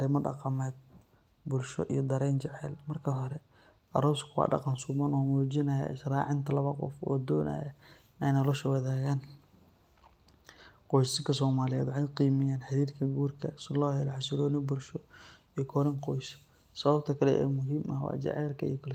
daqanka, qoysaska somaliyeed waxeey qimeyan arooska,